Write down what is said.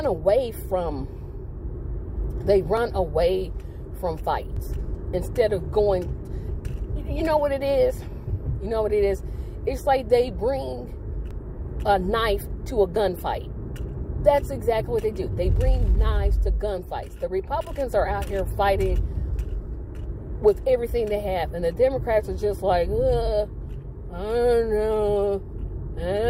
away from they run away from fights instead of going you know what it is you know what it is it's like they bring a knife to a gunfight that's exactly what they do they bring knives to gunfights the republicans are out here fighting with everything they have and the democrats are just like uh, i don't know I don't